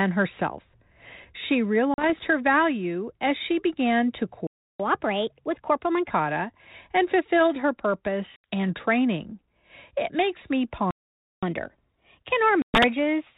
herself. She realized her value as she began to cooperate with Corporal Mancata, and fulfilled her purpose and training. It makes me ponder can our marriages,